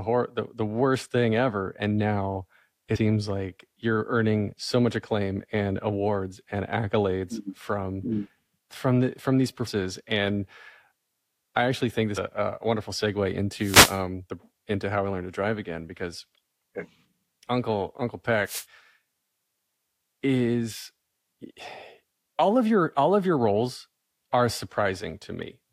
hor- the the worst thing ever. And now it seems like you're earning so much acclaim and awards and accolades mm-hmm. from mm-hmm. from the from these performances. And I actually think this a, a wonderful segue into um, the into how I learned to drive again because Uncle Uncle Peck is all of your all of your roles are surprising to me.